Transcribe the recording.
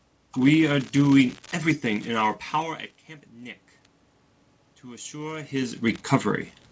We are doing everything in our power at Camp Nick to assure his recovery.